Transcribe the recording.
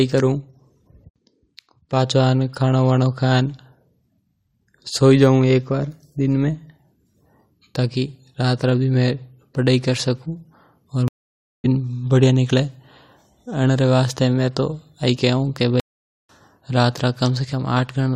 काम कर